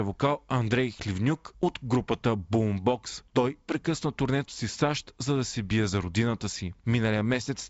вокал Андрей Хливнюк от групата Boombox. Той прекъсна турнето си в САЩ, за да се бие за родината си. Миналия месец